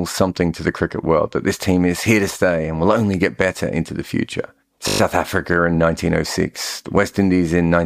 something to the cricket world that this team is here to stay and will only get better into the future. South Africa in 1906, West Indies in